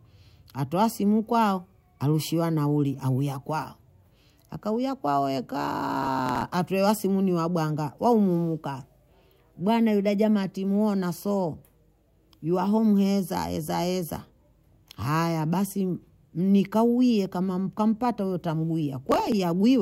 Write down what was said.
atwoa simu kwao arushiwa nauli awiya kwao, akawiya kwao ekaaa, atwoewa simu newabwanga wa humuhumu kaya bwana yuda jamaa timwona soo yuhao muheza eza eza, basi m- mnikauwiye kama mkampata huyo tamgwiya, kweyi agwiwa